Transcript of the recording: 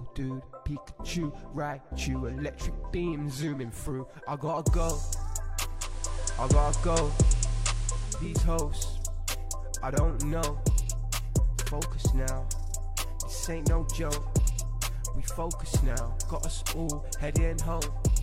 dude, Pikachu, Raichu, electric beam zooming through. I gotta go, I gotta go. Who are these hosts? I don't know. Focus now. This ain't no joke. We focus now, got us all heading home.